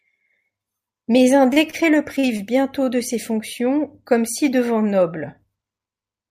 Mais un décret le prive bientôt de ces fonctions, comme ci devant noble.